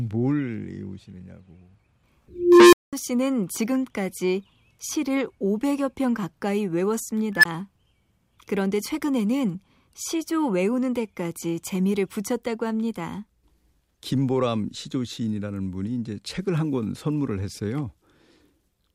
뭘 외우시느냐고. 씨는 지금까지 시를 500여 편 가까이 외웠습니다. 그런데 최근에는 시조 외우는 데까지 재미를 붙였다고 합니다. 김보람 시조 시인이라는 분이 이제 책을 한 권 선물을 했어요.